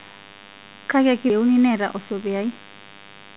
Kakia eyieuni neeta osopiyai